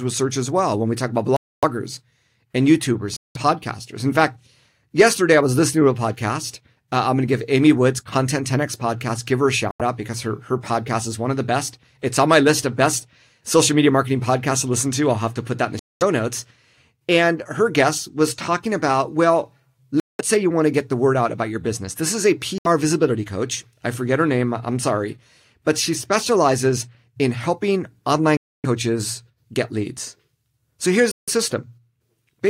with search as well when we talk about bloggers and YouTubers and podcasters. In fact, yesterday I was listening to a podcast uh, I'm going to give Amy Woods, Content 10X podcast, give her a shout out because her, her podcast is one of the best. It's on my list of best social media marketing podcasts to listen to. I'll have to put that in the show notes. And her guest was talking about, well, let's say you want to get the word out about your business. This is a PR visibility coach. I forget her name. I'm sorry. But she specializes in helping online coaches get leads. So here's the system